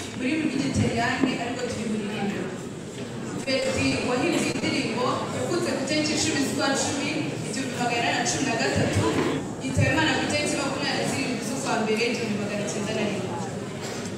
mu rurimi ariko turi buririmbo bendi wahimbye indirimbo yakunze ku itariki icumi z'ukwa cumi igihumbi magana inani na cumi na gatatu yitaba imana ku itariki makumyabiri na zirindwi z'ukwa mbere igihumbi magana cyenda na rimwe